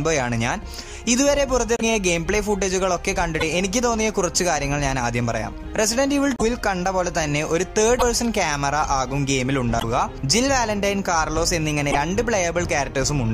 boy ആണ് ഞാൻ ഇതുവരെ പുറത്തിറങ്ങിയ ഗെയിം പ്ലേ ഫുഡ് ഫുട്ടേജുകളൊക്കെ കണ്ടിട്ട് എനിക്ക് തോന്നിയ കുറച്ച് കാര്യങ്ങൾ ഞാൻ ആദ്യം പറയാം റെസിഡന്റ് ഇവിൾ ടൂവിൽ കണ്ട പോലെ തന്നെ ഒരു തേർഡ് പേഴ്സൺ ക്യാമറ ആകും ഗെയിമിൽ ഉണ്ടാവുക ജിൽ വാലന്റൈൻ കാർലോസ് എന്നിങ്ങനെ രണ്ട് പ്ലേയബിൾ ക്യാരക്ടേഴ്സും